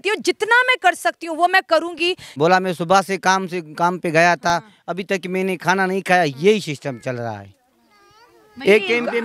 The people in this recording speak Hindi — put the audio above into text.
हूँ जितना मैं कर सकती हूँ वो मैं करूँगी बोला मैं सुबह से काम से काम पे गया था हाँ। अभी तक मैंने खाना नहीं खाया यही सिस्टम चल रहा है एक टाइम पे